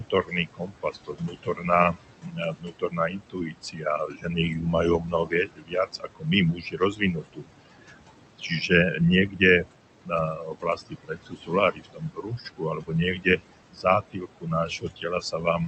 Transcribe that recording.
vnútorný kompas, to vnútorná, vnútorná intuícia, ženy ju majú mnoho viac ako my, muži, rozvinutú. Čiže niekde v oblasti plexu solári, v tom brúšku alebo niekde v zátilku nášho tela sa vám, e,